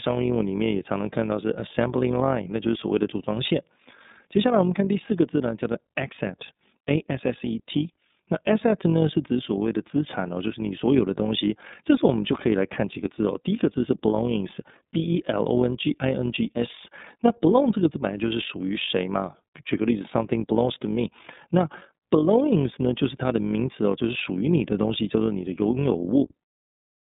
商用英文里面，也常常看到是 assembly line，那就是所谓的组装线。接下来我们看第四个字呢，叫做 asset，a s s e t。那 asset 呢是指所谓的资产哦，就是你所有的东西。这时候我们就可以来看几个字哦。第一个字是 belongings，b e l o n g i n g s。那 belong 这个字本来就是属于谁嘛？举个例子，something belongs to me。那 belongings 呢就是它的名词哦，就是属于你的东西，叫做你的拥有物。